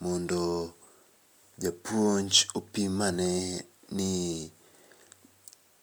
mondo japuonj opimane ni